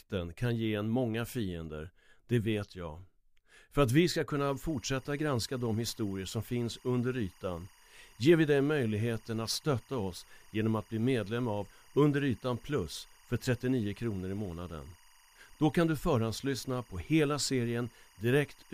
makten kan ge en många fiender, det vet jag. För att vi ska kunna fortsätta granska de historier som finns under ytan ger vi dig möjligheten att stötta oss genom att bli medlem av Under ytan plus för 39 kronor i månaden. Då kan du förhandslyssna på hela serien direkt